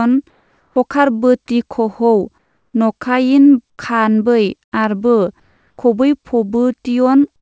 हखारबोतिखहौ नखायिनखानबै आरबो खबैफबोतियन